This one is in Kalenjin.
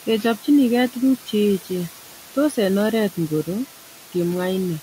"Kechobjinigei tuguk che echeen ,tos eng oreet ngoro?" kimwa inne